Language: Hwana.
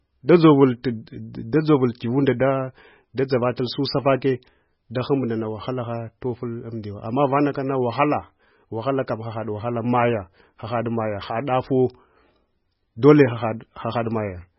dazarul bugunda ndadzurabal susafake dahumb wahala luful amdiyanawa amma vanana wahala kam ahaɗ wahala maya, ahad maya haɗ ƌavuwo ɗole hahad maya